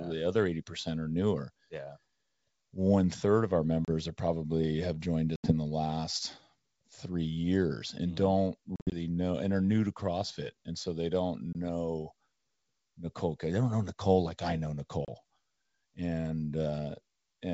The other 80% are newer. Yeah. One third of our members are probably have joined us in the last three years and mm-hmm. don't really know and are new to CrossFit. And so they don't know Nicole. They don't know Nicole like I know Nicole. And, uh,